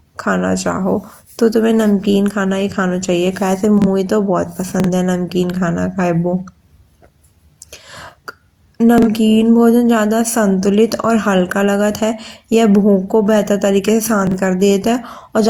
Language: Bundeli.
खाना चाहो। तो तुम्हे नमकीन खाना ही खानों चाहिए। काय से मौये तो बहुत पसंद है नमकीन खाना खाइबो। नमकीन भोजन ज्यादा संतुलित और हल्का लागत है। यह भूख को बेहतर तरीके से शांत कर देत है। और